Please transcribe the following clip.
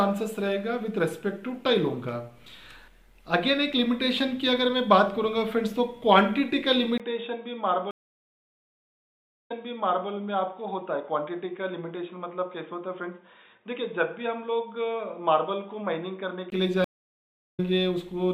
chances रहेगा with respect to टाइलों का अगेन एक लिमिटेशन की अगर मैं बात करूंगा फ्रेंड्स तो क्वांटिटी का लिमिटेशन भी मार्बल में आपको होता है क्वांटिटी का लिमिटेशन मतलब कैसे होता है फ्रेंड्स देखिए जब भी हम लोग मार्बल को माइनिंग करने के लिए जाएंगे उसको